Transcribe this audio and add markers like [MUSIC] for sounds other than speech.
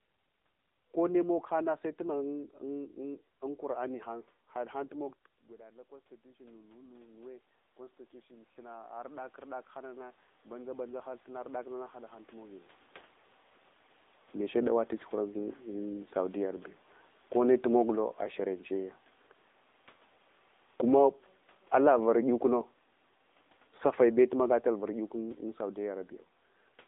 konne moghanma tunughun [HESITATION] kur'ani ghang hhang lumog gwidala consuhn nunu nanowen thunns ah ardakf urdels hanana ban banzaghs thuns urdclinans hadhang tumoginuwa neche dawat, chughura un un saudiya arablya konnt tumogulo asharianchiya kumma allah varllunno safsi belumagalal vuri urun sodiya arabiya